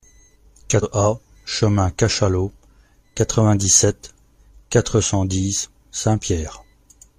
quatorze A chemin Cachalot, quatre-vingt-dix-sept, quatre cent dix, Saint-Pierre